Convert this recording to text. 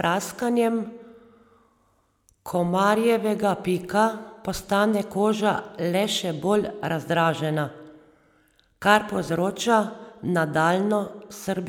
praskanjem komarjevega pika postane koža le še bolj razdražena, kar povzroča nadaljnjo